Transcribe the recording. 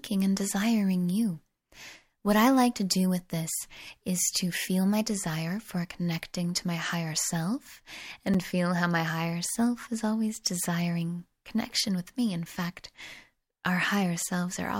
and desiring you. What I like to do with this is to feel my desire for connecting to my higher self and feel how my higher self is always desiring connection with me. In fact, our higher selves are